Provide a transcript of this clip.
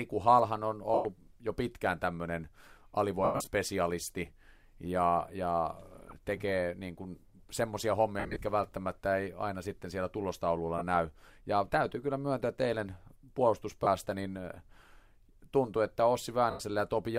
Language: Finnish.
Riku Halhan on ollut jo pitkään tämmöinen alivoimaspesialisti ja, ja tekee niin kuin semmoisia hommia, mitkä välttämättä ei aina sitten siellä tulostaululla näy. Ja täytyy kyllä myöntää, teille puolustuspäästä niin äh, tuntui, että Ossi Väänäsellä ja Topi